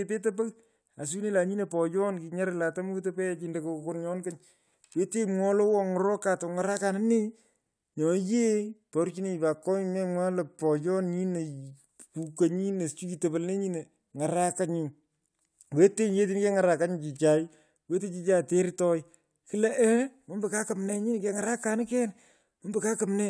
kepetei pegh. aa sowinenyi lo anyino poyon kinyarilatu miweteni peghechi ondo ko kokonyonko. Wetenyi mwoghoi lo awo wetan ng’orokoi takuny’uakanin. Nyu yee porchinonyi pat konyut me mwagh lo poyon nyino. kuka nyino. sichai kitopo lenee nyino. ny’arakanyi. Wetenyi yee otini keng’arakanyi chichai. wetoi chichai tertoi. kulo. ee. mambo ka kumnee nyini keny’arakanin ken. mombo ka kumnee.